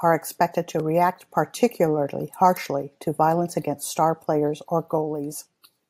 are expected to react particularly harshly to violence against star players or goalies.